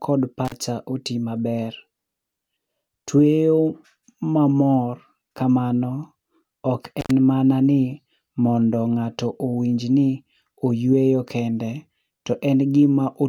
kod pacha oti maber. Tueyo mamor kamano ok en mana ni mondo ng'ato owinj ni oyueyo kende, to en gima